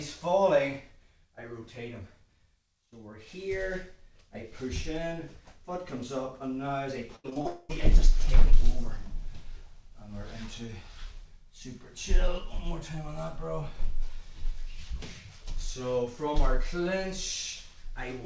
he's falling, I rotate him. So we're here, I push in, foot comes up, and now as I pull him onto me, I just take it over. And we're into super chill. One more time on that, bro. So from our clinch, I